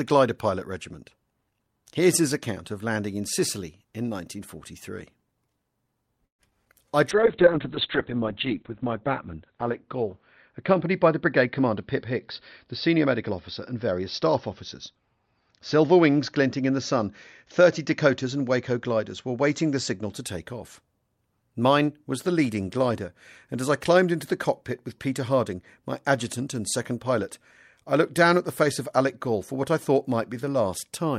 the glider pilot regiment. Here's his account of landing in Sicily in 1943. I drove down to the strip in my jeep with my batman, Alec Gall, accompanied by the brigade commander Pip Hicks, the senior medical officer, and various staff officers. Silver wings glinting in the sun, 30 Dakotas and Waco gliders were waiting the signal to take off. Mine was the leading glider, and as I climbed into the cockpit with Peter Harding, my adjutant and second pilot, I looked down at the face of Alec Gall for what I thought might be the last time.